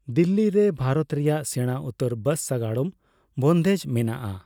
ᱫᱤᱞᱞᱤ ᱨᱮ ᱵᱷᱟᱨᱚᱛ ᱨᱮᱭᱟᱜ ᱥᱮᱬᱟ ᱩᱛᱟᱹᱨ ᱵᱟᱥ ᱥᱟᱜᱟᱲᱚᱢ ᱵᱚᱱᱫᱷᱮᱡᱽ ᱢᱮᱱᱟᱜᱼᱟ ᱾